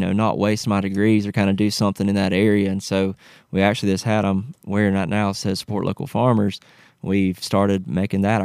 know, not waste my degrees or kind of do something in that area. And so we actually this hat I'm wearing right now says support local farmers. We've started making that